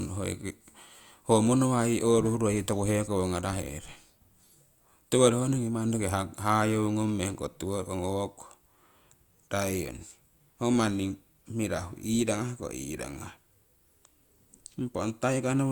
ho monowaro toku hekowo ngaraherong tiwongori ho roki manni hayeungong meng. Ho o'ko lioni ho manni mirahu iirangahko iirangah. Impah ong tiger nowo